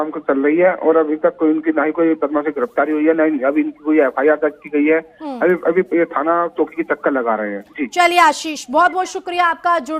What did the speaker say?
मामले चल रही है और अभी तक कोई इनकी ना ही कोई बदमाश से गिरफ्तारी हुई है ना अभी इनकी कोई एफ दर्ज की गई है हम्म। अभी अभी ये थाना चौकी की चक्कर लगा रहे हैं चलिए आशीष बहुत बहुत शुक्रिया आपका